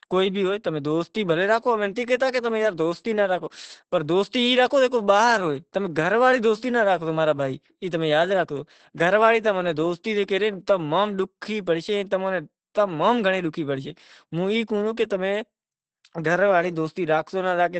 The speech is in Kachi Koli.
کوئی بھی ہوئے تو دوستی بھلیں راکھو دوستی راکھو تو باہر واڑی دوستی راکھو باقی گھر واڑی دوستی ناں راکھو ماں را بھائی۔ ای تمیں یاد راکھو گھر واڑی دوستی زکو رہی ای تمام ڈوکھی پڑسے۔